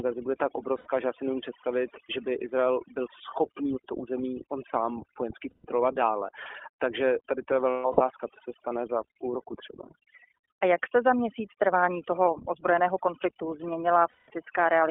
gazy bude tak obrovská, že asi neumím představit, že by Izrael byl schopný to území on sám vojensky vždycky kontrolovat dále. Takže tady to je velká otázka, co se stane za půl roku třeba. A jak se za měsíc trvání toho ozbrojeného konfliktu změnila politická